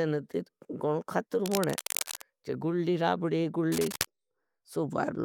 देने ते घुड़ खातिर घुड़। गुड़ ली राबड़ी गुड़ ली सुप्पार